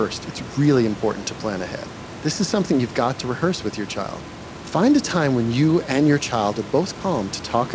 First, it's really important to plan ahead. This is something you've got to rehearse with your child. Find a time when you and your child are both calm to talk